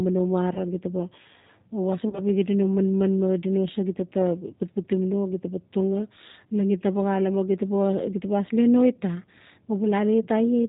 mi no mara gita ba wasim abia xaa di no manman ma xaa si no sa gita xaa putputim no gita ba tungaa laxit na ba xaleme gita b aslen no ita ma u ba laa alet aiaa